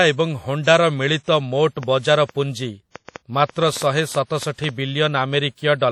ଏବଂ ହୋଣ୍ଡାର ମିଳିତ ମୋଟ ବଜାର ପୁଞ୍ଜି ମାତ୍ର ଶହେସତଷଠି ବିଲିୟନ୍ ଆମେରିକୀୟ